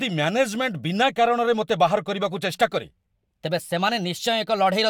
management ବିନା କାରଣରେ ମୋତେ ବାହାର କରିବାକୁ ଚେଷ୍ଟା କରେ, ତେବେ ସେମାନେ ନିଶ୍ଚୟ ଏକ ଲଢ଼େଇର